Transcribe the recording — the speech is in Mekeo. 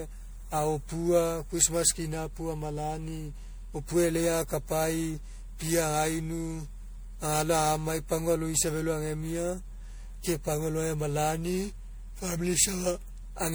aopua christmas kina puo amalani opua e'elei agakapai pia againu agao agamai pagua alo isa felo agemia ke pagua alo agemalani famili isa